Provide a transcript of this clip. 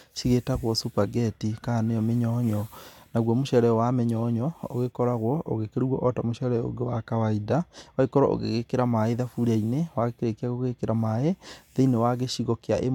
cigĩtagwo spaghetti, kana nĩyo mĩnyonyo. Naguo mũcere ũyũ wa mĩnyonyo, ũgĩkoragwo ũgĩkĩrugwo o ta mũcere ũngĩ wa kawaida. Ũgagĩkorwo ũgĩgĩkĩra maĩ thaburia-inĩ. Warĩkia gwĩkĩra maĩ thĩiniĩ wa gĩcigo kĩa